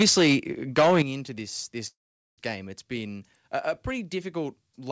obviously going into this this game, it's been a, a pretty difficult